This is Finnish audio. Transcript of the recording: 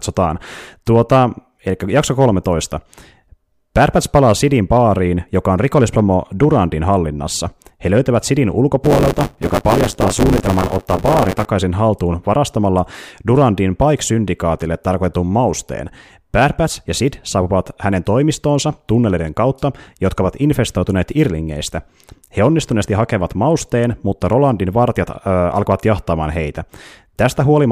katsotaan. Tuota, eli jakso 13. Pärpäts palaa Sidin baariin, joka on rikollispromo Durandin hallinnassa. He löytävät Sidin ulkopuolelta, joka paljastaa suunnitelman ottaa baari takaisin haltuun varastamalla Durandin Pike-syndikaatille tarkoitetun mausteen. Pärpäs ja Sid saapuvat hänen toimistoonsa tunneleiden kautta, jotka ovat infestoituneet irlingeistä. He onnistuneesti hakevat mausteen, mutta Rolandin vartijat ö, alkavat jahtamaan heitä. Tästä huolimatta